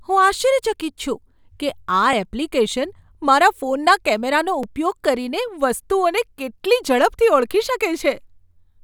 હું આશ્ચર્યચકિત છું કે આ એપ્લિકેશન મારા ફોનના કેમેરાનો ઉપયોગ કરીને વસ્તુઓને કેટલી ઝડપથી ઓળખી શકે છે.